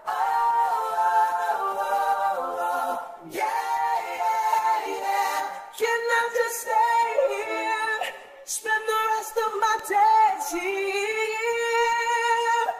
yeah, oh, oh, yeah, yeah. Can I just stay here, spend the rest of my days here?